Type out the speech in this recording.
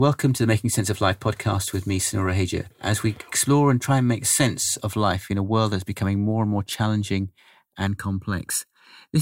welcome to the Making Sense of Life podcast with me, Sunil Raheja, as we explore and try and make sense of life in a world that's becoming more and more challenging and complex. This